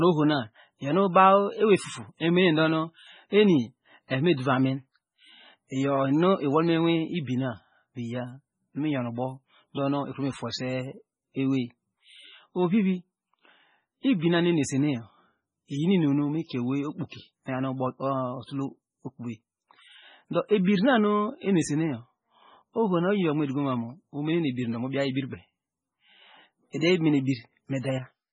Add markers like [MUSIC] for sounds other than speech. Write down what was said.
ohona eyonu baw ewey fufuyo memenedonu enie evomduvamin iyo inum nu iwolmu ibina iya numyonubo donu ikrum fuese ewey ovivi ibinamnuerni meseneyo iyinu inunu mike owey okpoki bo [UNINTELLIGIBLE] otulte okuvey ndo ebirnanu eniemsweniago ohona oyi okunumedukomanu umenene ebir doibiaye ebir kpey edei mene ebir me deya